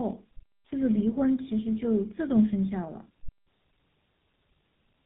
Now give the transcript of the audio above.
后，就是离婚其实就自动生效了。